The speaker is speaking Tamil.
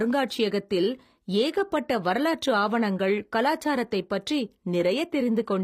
அருங்காட்சியகத்தில் ஏகப்பட்ட வரலாற்று ஆவணங்கள். கலாச்சாரத்தைப் பற்றி நிறையத் தெரிந்து